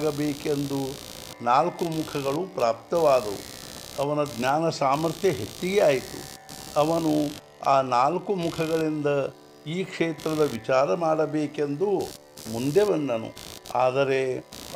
ನಾಲ್ಕು ಮುಖಗಳು ಪ್ರಾಪ್ತವಾದವು ಅವನ ಜ್ಞಾನ ಸಾಮರ್ಥ್ಯ ಹೆಚ್ಚಿಗೆ ಆಯಿತು ಅವನು ಆ ನಾಲ್ಕು ಮುಖಗಳಿಂದ ಈ ಕ್ಷೇತ್ರದ ವಿಚಾರ ಮಾಡಬೇಕೆಂದು ಮುಂದೆ ಬಂದನು ಆದರೆ